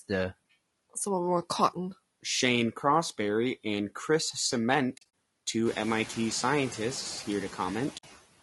Some of them are cotton. Shane Crossberry and Chris Cement, two MIT scientists, here to comment.